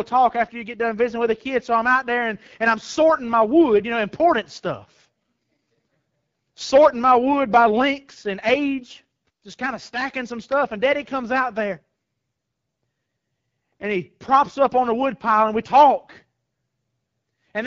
talk after you get done visiting with the kids. So I'm out there and, and I'm sorting my wood, you know, important stuff. Sorting my wood by lengths and age, just kind of stacking some stuff. And Daddy comes out there and he props up on the wood pile and we talk. And